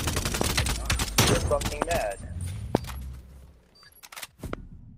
You're fucking mad.